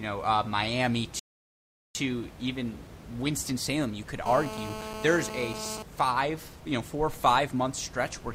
know, uh, Miami to even Winston Salem, you could argue there's a five, you know, four or five month stretch where